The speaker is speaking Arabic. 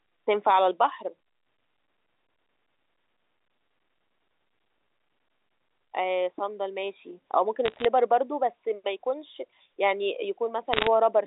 تنفع على البحر آه صندل ماشي او ممكن السليبر برضو بس ما يكونش يعني يكون مثلا اللي هو رابر